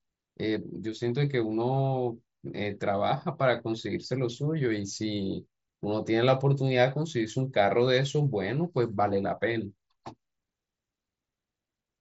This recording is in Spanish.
eh, yo siento que uno eh, trabaja para conseguirse lo suyo y si uno tiene la oportunidad de conseguirse un carro de esos, bueno, pues vale la pena.